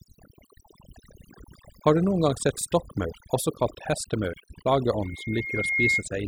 Har du noen gang sett stokkmaur, også kalt hestemaur, plageånden som liker å spise seg